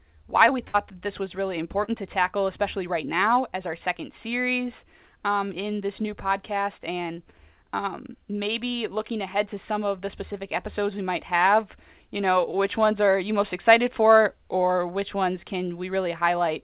why we thought that this was really important to tackle, especially right now as our second series um, in this new podcast, and um, maybe looking ahead to some of the specific episodes we might have. You know, which ones are you most excited for, or which ones can we really highlight